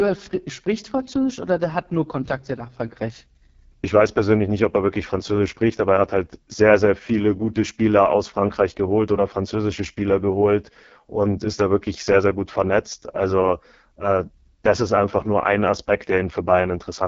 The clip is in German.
Eberl spricht Französisch oder der hat nur Kontakte nach Frankreich? Ich weiß persönlich nicht, ob er wirklich Französisch spricht, aber er hat halt sehr, sehr viele gute Spieler aus Frankreich geholt oder französische Spieler geholt und ist da wirklich sehr, sehr gut vernetzt. Also äh, das ist einfach nur ein Aspekt, der ihn für Bayern interessant